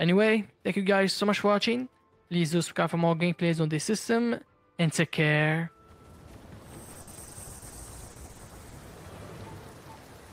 Anyway, thank you guys so much for watching, please do subscribe for more gameplays on this system, and take care.